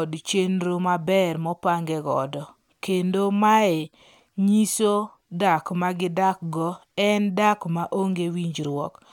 kod chenro maber mopange godo. Kendo mae nyiso dak magidak go, en dak maonge winjruok.